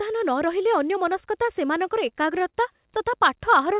ନ ରହିଲେ, ଅନ୍ୟମନସ୍କତା ସେମାନଙ୍କର ଏକାଗ୍ରତା ତଥା ପାଠ ଆହରଣ